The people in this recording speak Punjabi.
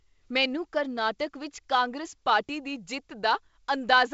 ਮੈਨੂੰ ਕਰਨਾਟਕ ਵਿੱਚ ਕਾਂਗਰਸ ਪਾਰਟੀ ਦੀ ਜਿੱਤ ਦਾ ਅੰਦਾਜ਼ਾ